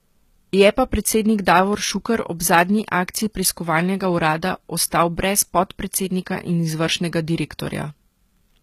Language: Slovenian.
Je pa predsednik Davor Šuker ob zadnji akciji preiskovalnega urada ostal brez podpredsednika in izvršnega direktorja.